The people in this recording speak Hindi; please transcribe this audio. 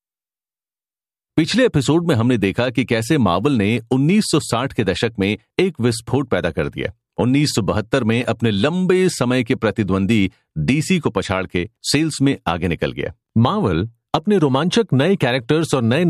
पिछले एपिसोड में हमने देखा कि कैसे मार्वल ने 1960 के दशक में एक विस्फोट पैदा कर दिया 1972 में अपने लंबे समय के प्रतिद्वंदी डीसी को पछाड़ के सेल्स में आगे निकल गया मार्वल अपने रोमांचक नए कैरेक्टर्स और नए